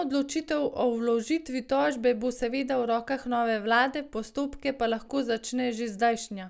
odločitev o vložitvi tožbe bo seveda v rokah nove vlade, postopke pa lahko začne že zdajšnja.